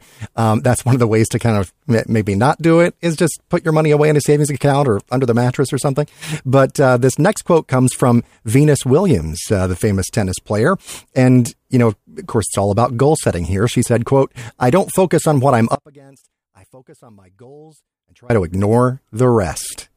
Um, that's one of the ways to kind of maybe not do it is just put your money away in a savings account or under the mattress or something. But uh, this next quote comes from Venus Williams, uh, the famous tennis player, and you know, of course, it's all about goal setting here. She said, "quote I don't focus on what I'm up against. I focus on my goals and try to ignore the rest."